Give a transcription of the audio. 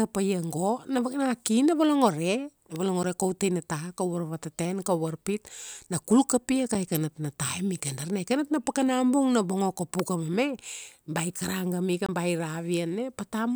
paia go, na ki na volongore, na volongore kau tinanata, kau varva teten kau varpit. Na kul kapiaka aika natna taim ika darna. Aika natna pakana bung na vongo kapu ka mame, ba i karagam ika ba i ravian na pata